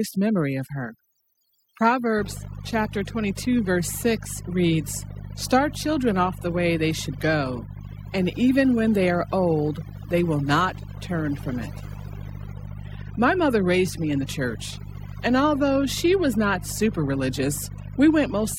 memory of her. Proverbs chapter 22, verse 6 reads Start children off the way they should go, and even when they are old, they will not turn from it. My mother raised me in the church, and although she was not super religious, we went most